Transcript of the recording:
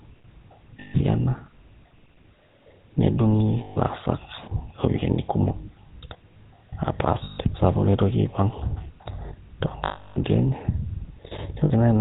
esiana nedungi ilaas empisai kumok percentage sapuk tee account enye niaku koree naii